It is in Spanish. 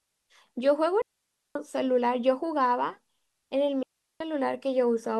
yo juego celular, yo jugaba en el celular que yo uso